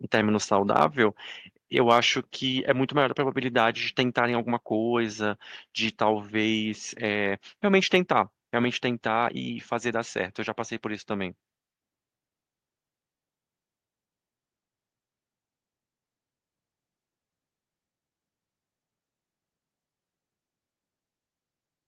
um término saudável, eu acho que é muito maior a probabilidade de tentarem alguma coisa, de talvez é, realmente tentar, realmente tentar e fazer dar certo. Eu já passei por isso também.